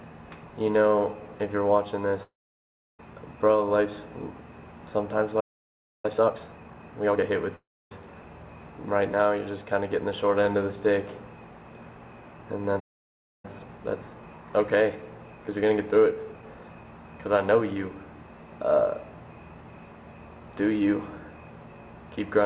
you know, if you're watching this, bro, life, sometimes life sucks. We all get hit with Right now, you're just kind of getting the short end of the stick. And that's, that's okay, because you're going to get through it. Because I know you. Uh, do you. Keep